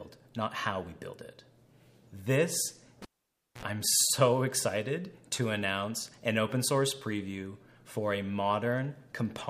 not how we build it. This I'm so excited to announce an open source preview for a modern component